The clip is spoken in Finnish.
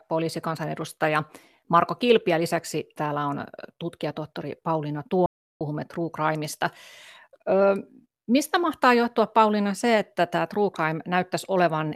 poliisikansanedustaja Marko Kilpi ja lisäksi täällä on tutkijatohtori Pauliina Tuomi puhumme True Crimeista. Ö, mistä mahtaa johtua Pauliina se, että tämä True Crime näyttäisi olevan